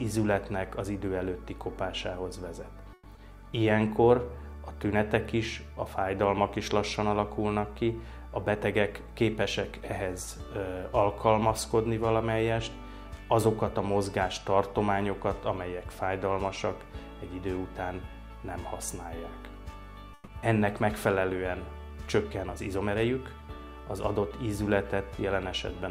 izületnek az idő előtti kopásához vezet. Ilyenkor a tünetek is, a fájdalmak is lassan alakulnak ki, a betegek képesek ehhez alkalmazkodni valamelyest, azokat a mozgás tartományokat, amelyek fájdalmasak, egy idő után nem használják. Ennek megfelelően csökken az izomerejük, az adott ízületet, jelen esetben